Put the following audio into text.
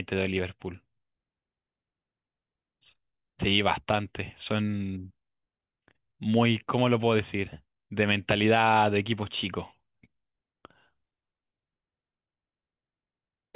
United o Liverpool. Sí, bastante. Son muy, ¿cómo lo puedo decir? De mentalidad de equipos chicos.